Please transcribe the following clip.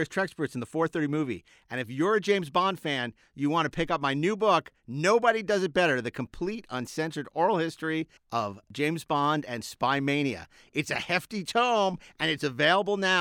Trexperts in the 430 movie. And if you're a James Bond fan, you want to pick up my new book, Nobody Does It Better The Complete Uncensored Oral History of James Bond and Spy Mania. It's a hefty tome, and it's available now